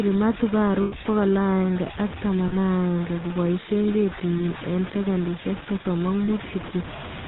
matobaruuk 111 kobaishe ketinyii eng. sekendishek 35 kityo